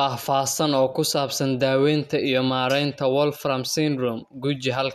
faahfaahsan oo ku saabsan daaweynta iyo maaraynta Wolfram syndrome, guji